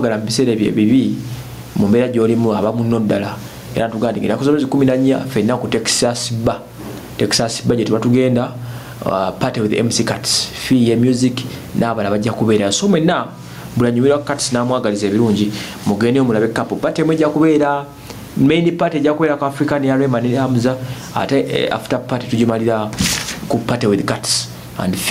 akwagala mu biseera ebyo ebibi mu mbeera gy'olimu aba munno ddala era ntugandi ngenda kuzomezi kumi nanya fenna ku texas ba texas ba gye tebatugenda uh, party with mc cats fee ye music n'abala bajja kubeera so mwenna bulanyumirwa cats n'amwagaliza ebirungi mugendeyo mulabe kapo paty emu ejja kubeera main party ejja kubeera ku africa neyarema ne hamza ate eh, after party tujimalira ku party with cats and